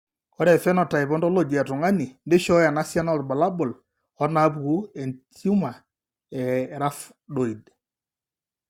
Ore ephenotype ontology etung'ani neishooyo enasiana oorbulabul onaapuku entiumor eRhabdoid.